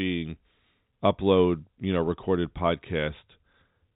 being upload, you know, recorded podcast